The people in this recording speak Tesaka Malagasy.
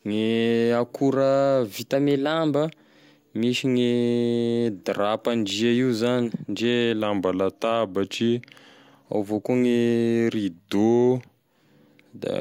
Gne akora vita ame lamba misy gne drap-m-pandria io zany ndre lamba latabaqtrry, ao avao koa gne rideau